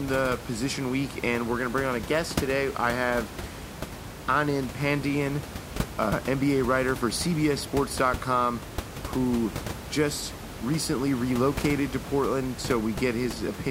the position week, and we're going to bring on a guest today. I have Ananth Pandian, uh, NBA writer for CBSSports.com, who just recently relocated to Portland, so we get his opinion